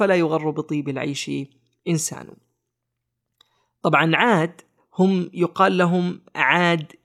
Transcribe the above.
فلا يغر بطيب العيش إنسان طبعا عاد هم يقال لهم عاد